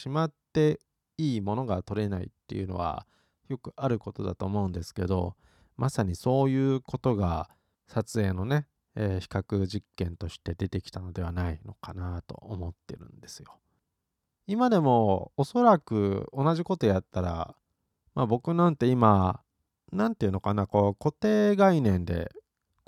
しまっていいものが撮れないっていうのはよくあることだと思うんですけどまさにそういうことが撮影のね、えー、比較実験として出てきたのではないのかなと思ってるんですよ。今でもおそらく同じことやったら、まあ、僕なんて今何て言うのかなこう固定概念で